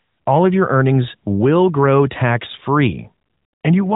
all of your earnings will grow tax free. And you won't